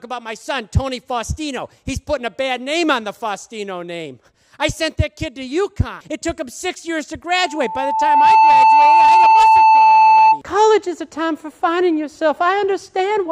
about my son, Tony Faustino. He's putting a bad name on the Faustino name. I sent that kid to UConn. It took him six years to graduate. By the time I graduated, I had a muscle car already. College is a time for finding yourself. I understand